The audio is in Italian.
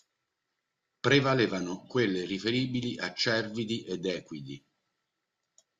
Prevalevano quelle riferibili a Cervidi ed Equidi.